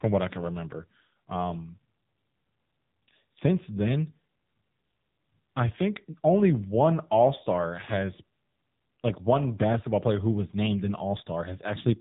from what I can remember. Um, since then, I think only one All Star has, like one basketball player who was named an All Star has actually